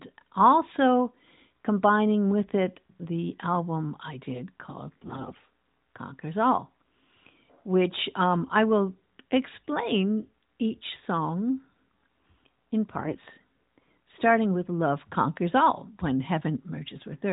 also combining with it the album I did called Love Conquers All, which um, I will explain each song in parts, starting with Love Conquers All when Heaven Merges with